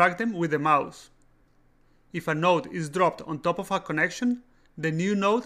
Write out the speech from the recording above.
drag them with the mouse. If a node is dropped on top of a connection, the new node